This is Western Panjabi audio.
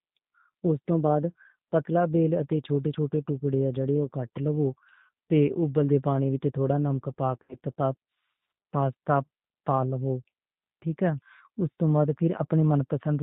اُس توں بعد پتلا تے آٹے نوں چھوٹے چھوٹے ٹکڑیاں دیاں جھاڑیاں کٹ لو تے آپاں نوں پانی وچ نمک پاء کے پاستا پا لو۔ اُس توں بعد پھر اپنے من پسند